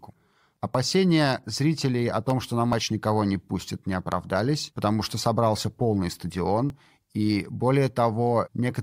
Опасения зрителей о том, что на матч никого не пустят, не оправдались, потому что собрался полный стадион, и более того, некоторые